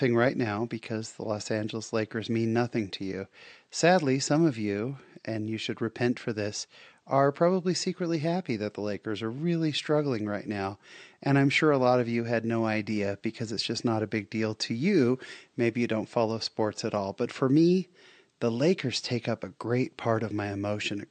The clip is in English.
right now because the Los Angeles Lakers mean nothing to you. Sadly, some of you, and you should repent for this, are probably secretly happy that the Lakers are really struggling right now. And I'm sure a lot of you had no idea because it's just not a big deal to you. Maybe you don't follow sports at all. But for me, the Lakers take up a great part of my emotion, a